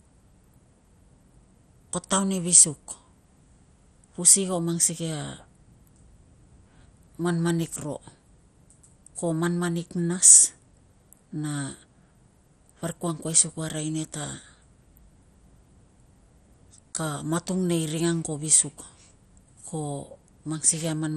taua ni visuk. Pusi ko mang sikei a manmanik ro, ko manmanik nas na parik ku angkuai si ku arai nia ta ka matung nei ring ang ko visuk. Ko mang sikei a